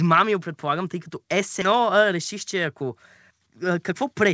измамил, предполагам, тъй като е сериал, но е, реших, че ако какво